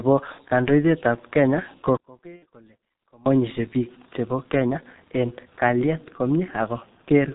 nebo kandoidet ap Kenya, ko koker kole kamanyishe biik chebo Kenya en kalyet komyee ako ker